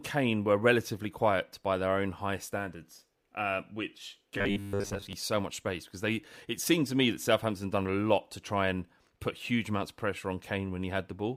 Kane were relatively quiet by their own high standards, uh, which gave Kulusevski so much space because they. It seemed to me that Southampton done a lot to try and put huge amounts of pressure on Kane when he had the ball.